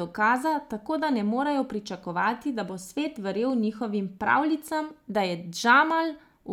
dokaza, tako da ne morejo pričakovati, da bo svet verjel njihovim pravljicam, da je Džamal